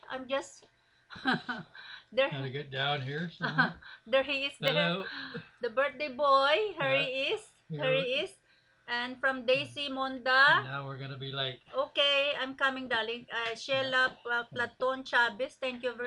I'm just... there. Gotta get down here. there he is. There. Hello. The birthday boy. Here he is. Here he is. And from Daisy Monda. Now we're gonna be like. Okay, I'm coming, darling. Uh, Sheila uh, Platon Chavez, thank you very